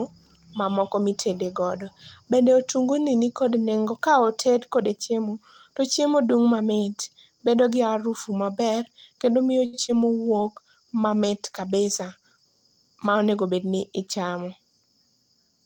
mamoko mitedegodo. Bende otunguni nikod nengo ka oted kode chiemo to chiemo dung' mamit, bedogi harufu maber. Kendo miyo chiemo wuok mamit kabisa ma onegobedni ichamo.